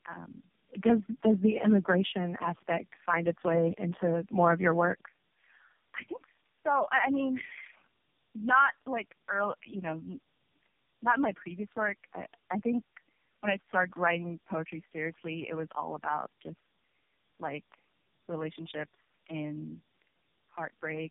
um, does does the immigration aspect find its way into more of your work? I think so. I mean, not like early, you know, not in my previous work. I, I think when I started writing poetry seriously, it was all about just like relationships and heartbreak